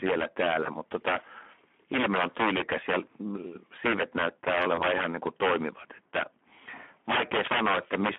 siellä täällä, mutta tota, ilme on tyylikäs ja siivet näyttää olevan ihan niin kuin toimivat. Että vaikea sanoa, että mistä